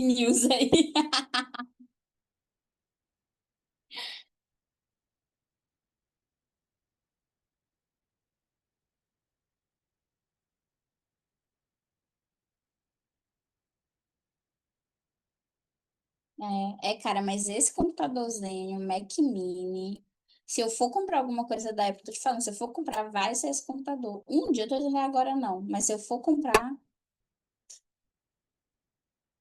news aí. É, é, cara, mas esse computadorzinho, Mac Mini, se eu for comprar alguma coisa da Apple, tô te falando, se eu for comprar, vai ser esse computador. Um dia eu tô dizendo agora não, mas se eu for comprar,